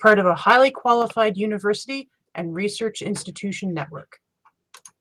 part of a highly qualified university and research institution network.